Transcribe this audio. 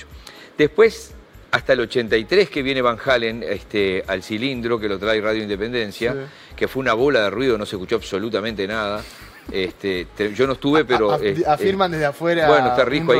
Después, hasta el 83 que viene Van Halen este, al cilindro, que lo trae Radio Independencia, que fue una bola de ruido, no se escuchó absolutamente nada. Este, yo no estuve, pero... Este, afirman desde afuera... Bueno, está rico ahí